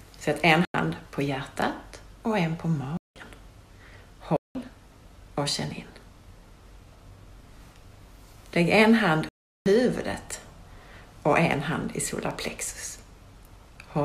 Sätt en hand på hjärtat och en på magen. Håll och känn in. Lägg en hand huvudet och en hand i solarplexus.